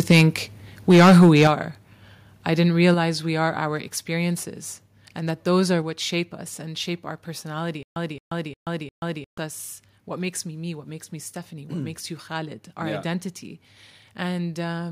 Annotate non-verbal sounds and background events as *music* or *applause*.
think we are who we are. I didn't realize we are our experiences and that those are what shape us and shape our personality us what makes me me what makes me stephanie what *clears throat* makes you khalid our yeah. identity and um,